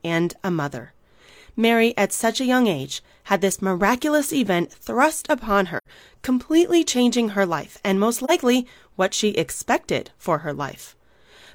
and a mother. Mary, at such a young age, had this miraculous event thrust upon her, completely changing her life and most likely what she expected for her life.